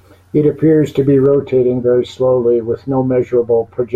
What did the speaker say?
It appears to be rotating very slowly with no measurable